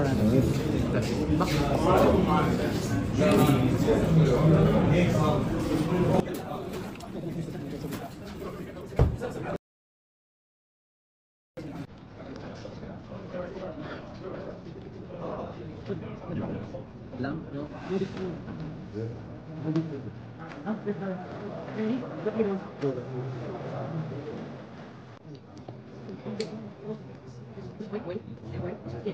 you. Lang, no? Wait, wait, y